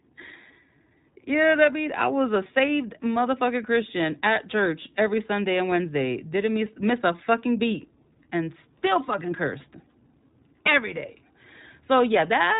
you know what I mean? I was a saved motherfucking Christian at church every Sunday and Wednesday. Didn't miss, miss a fucking beat and still fucking cursed every day. So, yeah,